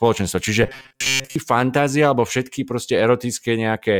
spoločenstva. Čiže všetky fantázie alebo všetky proste erotické nejaké